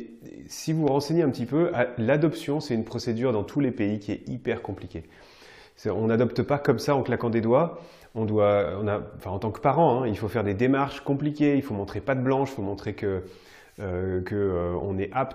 si vous vous renseignez un petit peu, ah, l'adoption, c'est une procédure dans tous les pays qui est hyper compliquée. On n'adopte pas comme ça en claquant des doigts. On doit, en tant que parent, hein, il faut faire des démarches compliquées, il faut montrer pas de blanche, il faut montrer que, euh, euh, est apte